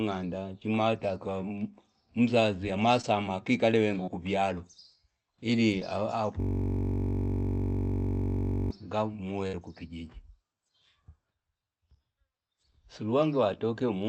panganda. Chimata kwa mzazi ya masa makikalewe mkufihalo. Hili, hafuno, Nga mwele kupijiji. Sulua ndiwa toke